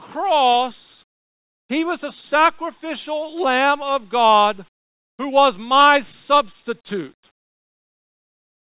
cross, he was a sacrificial lamb of God who was my substitute.